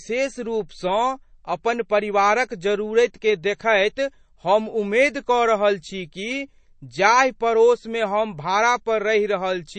विशेषरूपसँ अपन परिवारक जरूरतिकेँ देखैत हम उम्मेद कऽ रहल छी कि जाहि पड़ोसमे हम भाड़ा पर रहि रहल